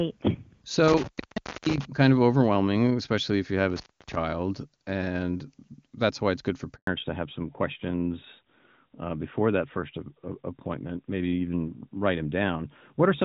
So kind of overwhelming, especially if you have child. And that's why it's good for parents to have some questions uh, before that first a- appointment, maybe even write them down. What are